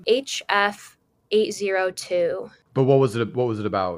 HF 802. But what was it what was it about?